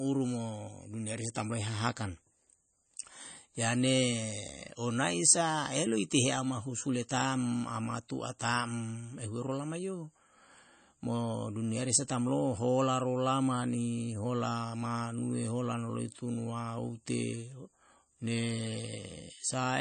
uru mo dunyai resa tamloe hahakan. yane onai isa elu ite he ama husule tam ama tu'a ta'm ehu eru rolamayo, mo dunyai resa tamlo'o hola rolama ni hola manue hola nueloe tunu waute ne sahae